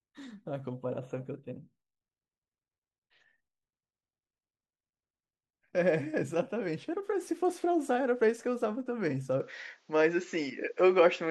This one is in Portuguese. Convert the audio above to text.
a comparação que eu tenho. É, exatamente. Era pra, se fosse pra usar, era pra isso que eu usava também, sabe? Mas, assim, eu gosto